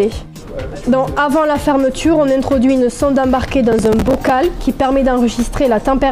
avant la fermeture, on introduit une sonde embarquée dans un bocal qui permet d'enregistrer la